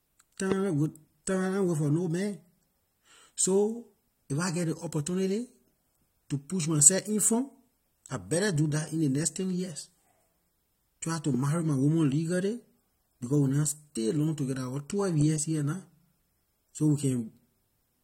Time nah wai time nah wait for no man so if I geh ley opportunity to push my seh in front I betta do dah in ley next ten years try to marry my woman legally becor we nah stay long together dah our twelve years here nah so we can